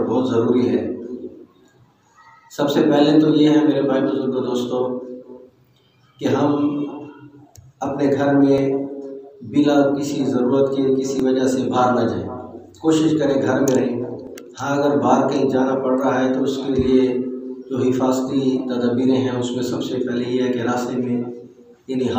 بہت ضروری ہے سب سے پہلے تو یہ ہے میرے بھائی بزرگ دوستوں کہ ہم اپنے گھر میں بلا کسی ضرورت کے کسی وجہ سے باہر نہ جائیں کوشش کریں گھر میں رہیں ہاں اگر باہر کہیں جانا پڑ رہا ہے تو اس کے لیے جو حفاظتی تدابیریں ہیں اس میں سب سے پہلے یہ ہے کہ راستے میں یعنی